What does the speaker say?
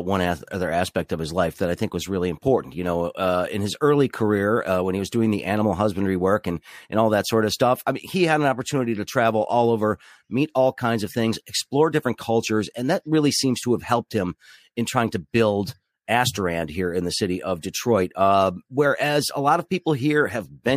one other aspect of his life that I think was really important. You know, uh, in his early career, uh, when he was doing the animal husbandry work and and all that sort of stuff, I mean, he had an opportunity to travel all over, meet all kinds of things, explore different cultures, and that really seems to have helped him in trying to build Asterand here in the city of Detroit. Uh, whereas a lot of people here have been